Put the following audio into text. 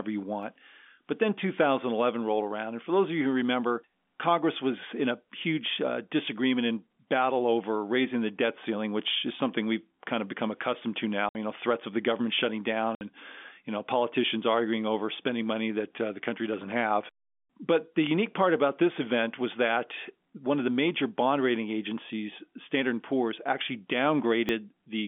you want. But then 2011 rolled around. And for those of you who remember, Congress was in a huge uh, disagreement and battle over raising the debt ceiling, which is something we've kind of become accustomed to now. You know, threats of the government shutting down and, you know, politicians arguing over spending money that uh, the country doesn't have. But the unique part about this event was that one of the major bond rating agencies, Standard & Poor's, actually downgraded the